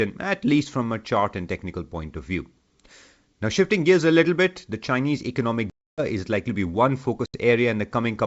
at least from a chart and technical point of view. Now, shifting gears a little bit, the Chinese economic is likely to be one focus area in the coming